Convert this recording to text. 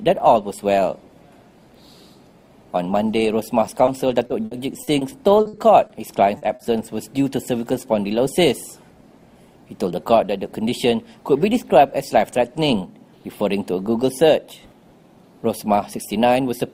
that all was well. On Monday, Rosmah's counsel, Datuk Jagjit Singh, told the court his client's absence was due to cervical spondylosis. He told the court that the condition could be described as life-threatening referring to a Google search. Rosma 69 was